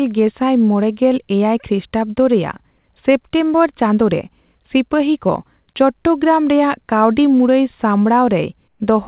ᱜᱮᱥᱟᱭ ᱢᱚᱲᱮᱜᱮᱞ ᱮᱭᱟᱭ ᱠᱷᱤᱥᱴᱟᱵᱫᱚ ᱨᱮᱭᱟᱜ ᱥᱮᱯᱴᱮᱢᱵᱚᱨ ᱪᱟᱸᱫᱳ ᱨᱮ ᱥᱤᱯᱟᱹᱦᱤ ᱠᱚ ᱪᱚᱴᱭᱚᱜᱨᱟᱢ ᱨᱮᱭᱟᱜ ᱠᱟᱹᱣᱰᱤ ᱢᱩᱨᱟᱹᱭ ᱥᱟᱢᱲᱟᱣ ᱨᱮᱭ ᱫᱚᱦᱚ